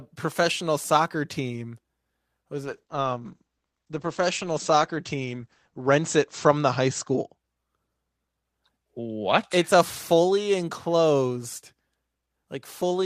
professional soccer team was it um the professional soccer team rents it from the high school. What? It's a fully enclosed like fully